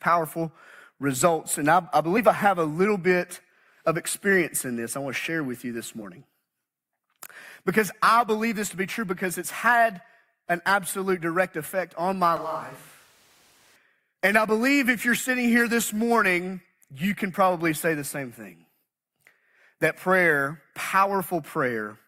powerful results. And I, I believe I have a little bit of experience in this I want to share with you this morning. Because I believe this to be true because it's had an absolute direct effect on my life. And I believe if you're sitting here this morning, you can probably say the same thing that prayer, powerful prayer,